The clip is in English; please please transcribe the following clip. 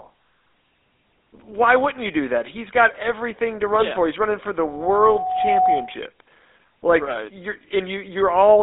why wouldn't you do that he's got everything to run yeah. for he's running for the world championship like right. you're and you you're all